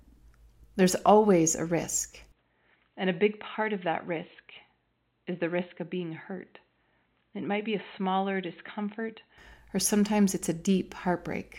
There's always a risk. And a big part of that risk is the risk of being hurt. It might be a smaller discomfort, or sometimes it's a deep heartbreak.